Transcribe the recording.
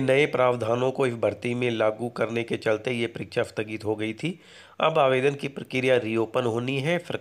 नए प्रावधानों को इस भर्ती में लागू करने के चलते ये परीक्षा स्थगित हो गई थी अब आवेदन की प्रक्रिया रीओपन होनी है